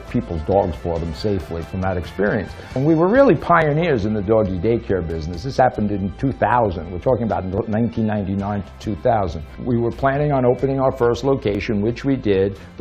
people's dogs for them safely from that experience. And we were really pioneers in the doggy daycare business. This happened in 2000. We're talking about 1999 to 2000. We were planning on opening our first location, which we did. It